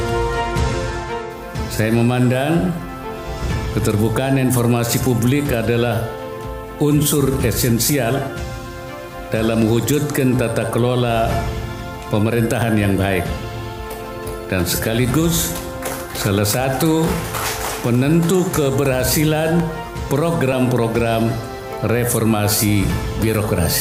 Saya memandang keterbukaan informasi publik adalah unsur esensial dalam mewujudkan tata kelola pemerintahan yang baik dan sekaligus salah satu penentu keberhasilan program-program reformasi birokrasi.